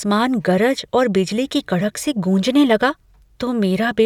आसमान गरज और बिजली की कड़क से गूँजने लगा तो मेरा